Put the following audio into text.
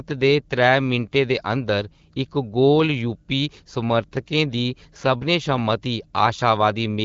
दे त्रै मिंटें दे अंदर इक गोल यूपी समर्थकें दी सभनें शा मती आशावादी